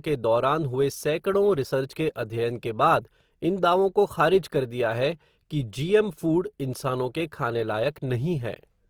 के दौरान हुए सैकड़ों रिसर्च के अध्ययन के बाद इन दावों को ख़ारिज कर दिया है, कि जीएम फ़ूड, इंसानों के खाने लायक़ नहीं हैं.